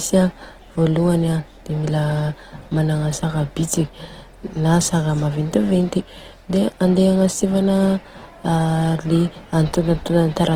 misy voaloany a mila managna saka bitika na saka maventiventy de handeha agnasivana an a le antontantoan-taratasy